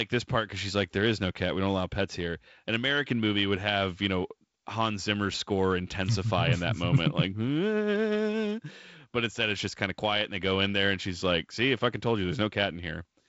this part because she's like, there is no cat. We don't allow pets here. An American movie would have, you know, Hans Zimmer's score intensify in that moment, like, but instead it's just kind of quiet. And they go in there, and she's like, "See, if I can told you, there's no cat in here."